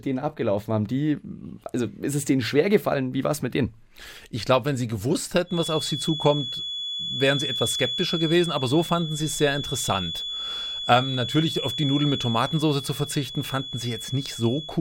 denen abgelaufen haben. Die, also ist es denen schwer gefallen? Wie war es mit denen? Ich glaube, wenn sie gewusst hätten, was auf sie zukommt, wären sie etwas skeptischer gewesen, aber so fanden sie es sehr interessant. Ähm, natürlich auf die Nudeln mit Tomatensauce zu verzichten, fanden sie jetzt nicht so